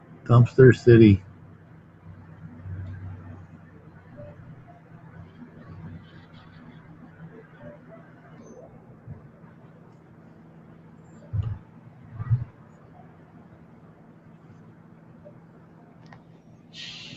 Dumpster City.